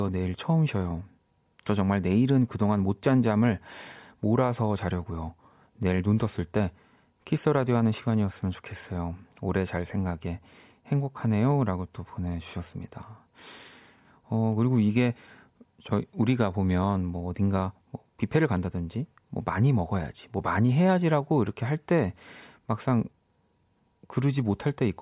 내일 처음 쉬어요. 저 정말 내일은 그동안 못 잔 잠을 몰아서 자려고요. 내일 눈 떴을 때 키스 라디오 하는 시간이었으면 좋겠어요. 오래 잘 생각해 행복하네요라고 또 보내 주셨습니다. 어, 그리고 이게 저 우리가 보면 뭐 어딘가 뭐 뷔페를 간다든지 뭐 많이 먹어야지, 뭐 많이 해야지라고 이렇게 할 때 막상 그러지 못할 때